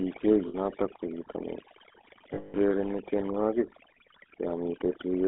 deejay, notok ko chito ne urereni tienwogik yan mitei